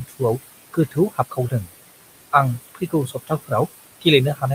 हान्थुआव गोथौ हाबखावदों। आं फैगौ सब्थाफोराव गेलेनो हानाय